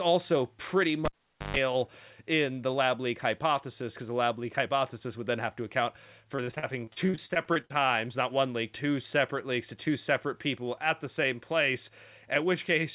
also pretty much nail in the lab leak hypothesis because the lab leak hypothesis would then have to account for this having two separate times, not one leak, two separate leaks to two separate people at the same place, at which case